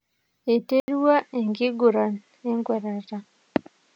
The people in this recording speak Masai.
Eiterua enkiguran ekwatata.